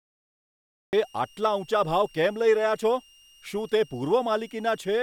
આટલા ઊંચા ભાવ કેમ લઈ રહ્યા છો? શું તે પૂર્વ માલિકીનાં છે